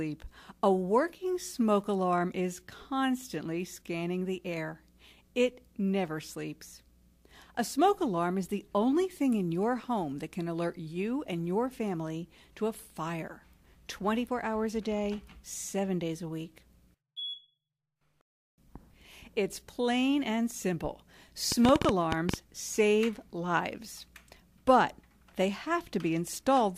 a working smoke alarm is constantly scanning the air. It never sleeps. A smoke alarm is the only thing in your home that can alert you and your family to a fire 24 hours a day, 7 days a week. It's plain and simple. Smoke alarms save lives. But they have to be installed